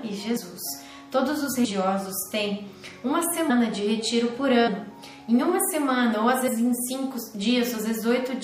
e Jesus. Todos os religiosos têm uma semana de retiro por ano, em uma semana, ou às vezes em cinco dias, ou às vezes oito